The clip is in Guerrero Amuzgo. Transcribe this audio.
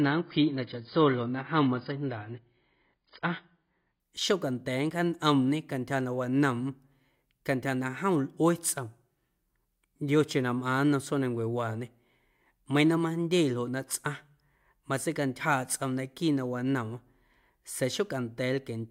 na nncwjiꞌnaꞌ chaꞌtso ljoꞌ na jom matseijndaaꞌñê tsꞌaⁿ xocanda̱a̱ nncjaañꞌoomñe cantyja na wanoomꞌm cantyja na jom lꞌue tsꞌoom yocheⁿ na mꞌaaⁿ nnom tsjoomnancuewaañe meiiⁿ na majndye ljoꞌ na tsꞌaⁿ matseicantyjaaꞌ tsꞌoom naquiiꞌ na wanoomꞌm sa̱a̱ xocanda̱a̱ lquientyjo̱naꞌ